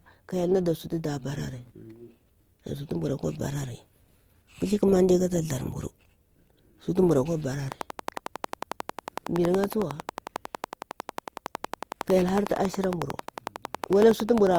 Ka hyel nada sutu da barari an sutu da barari kuthli ƙamande kala tharmburu sutu mburu akwa barari miringa tsuwa ka hyel hartu ashiramburu wala sutum buru